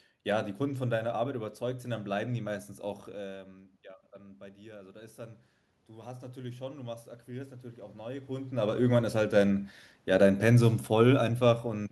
ja, die Kunden von deiner Arbeit überzeugt sind, dann bleiben die meistens auch ähm, ja, dann bei dir. Also da ist dann, du hast natürlich schon, du machst, akquirierst natürlich auch neue Kunden, aber irgendwann ist halt dein ja, dein Pensum voll einfach und